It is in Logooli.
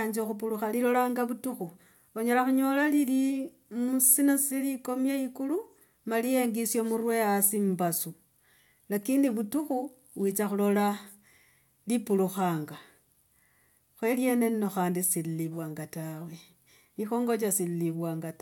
kopolo khalilonga putukho, phunyola phunyole lili msinasiri, komie ikulu maliengi siomurue asimu basu. Lakini putuku, uwicha kholola diplokhanga, khoherie neno khandi silipwangatawe, ihongo ja silipwangatawe.